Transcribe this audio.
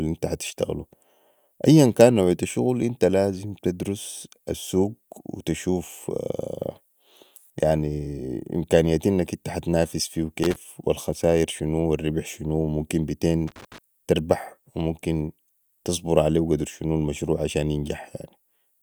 الانت ح تستغلو أي كانت نوعية الشغل أنت لازم تدرس السوق وتشوف امكانية انك أنت ح تنافس فيهو كيف والخسابر شنو والربح شنو وممكن بتين تربح وممكن تصبر عليهو قدر شنو المشروع عشان ينجح